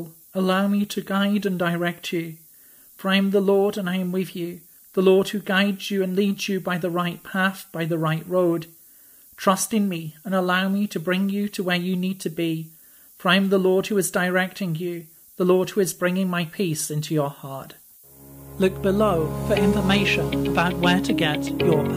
allow me to guide and direct you. For I am the Lord and I am with you, the Lord who guides you and leads you by the right path, by the right road. Trust in me and allow me to bring you to where you need to be. For I am the Lord who is directing you, the Lord who is bringing my peace into your heart. Look below for information about where to get your